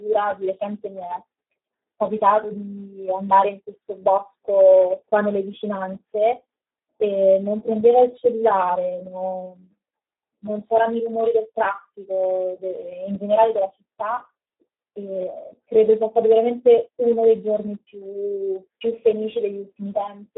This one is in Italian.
natura. Di recente mi è capitato di andare in questo bosco qua nelle vicinanze e non prendeva il cellulare, non, non c'erano i rumori del traffico, de- in generale della città. E credo sia stato veramente uno dei giorni più, più felici degli ultimi tempi.